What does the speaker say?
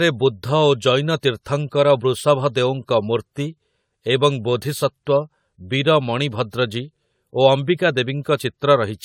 ବୁଦ୍ଧ ଓ ଜୈନ ତୀର୍ଥଙ୍କର ବୃଷଭଦେଓଙ୍କ ମୂର୍ତ୍ତି ଏବଂ ବୋଧିସତ୍ତ୍ୱ, ବୀର ମଣିଭଦ୍ରଜୀ ଓ ଅମ୍ବିକାଦେବୀଙ୍କ ଚିତ୍ର ରହିଛି